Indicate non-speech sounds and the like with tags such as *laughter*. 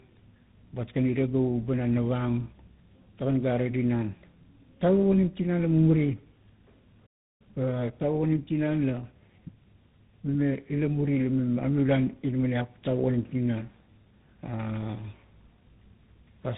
buat kan irie ga uba na navang, talegan gare tinan. Tavuk onim tinan la mumuri *hesitation* tavuk onim tinan la mime ila muri la ime amiuluan inamaniap tavuk onim tinan. *hesitation*